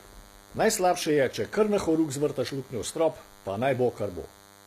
Najslabše je, če kar na horuk zvrtaš luknjo v strop, pa naj bo, kar bo.